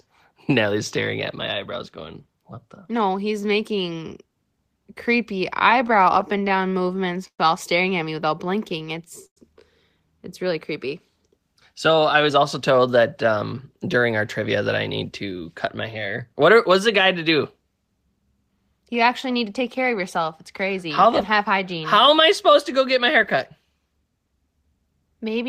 Nelly's staring at my eyebrows, going, "What the?" No, he's making creepy eyebrow up and down movements while staring at me without blinking. It's, it's really creepy. So I was also told that um, during our trivia that I need to cut my hair. What are, what's the guy to do? You actually need to take care of yourself. It's crazy. How the, and have hygiene. How am I supposed to go get my hair cut? maybe